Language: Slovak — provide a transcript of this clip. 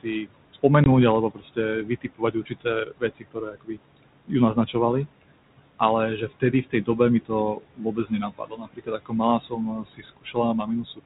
si spomenúť alebo proste vytipovať určité veci, ktoré akoby ju naznačovali ale že vtedy v tej dobe mi to vôbec nenapadlo. Napríklad ako malá som si skúšala maminu